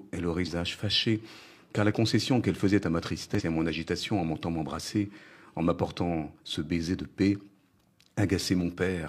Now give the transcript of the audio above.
elle aurait visage fâché, car la concession qu'elle faisait à ma tristesse et à mon agitation en montant m'embrasser, en m'apportant ce baiser de paix, agaçait mon père,